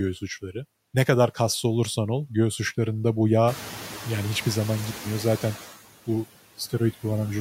göğüs uçları ne kadar kaslı olursan ol göğüs uçlarında bu yağ yani hiçbir zaman gitmiyor. Zaten bu steroid kullanan vücut